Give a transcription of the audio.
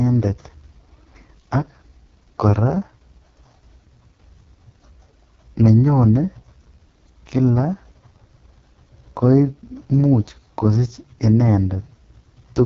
inendet ak kora nenyone kila koimuch kosich inendet